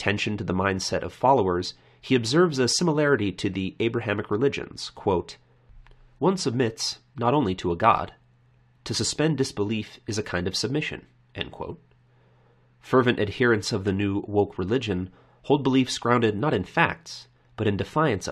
attention to the mindset of followers, he observes a similarity to the Abrahamic religions. Quote, one submits not only to a God, to suspend disbelief is a kind of submission. Fervent adherents of the new woke religion hold beliefs grounded not in facts, but in defiance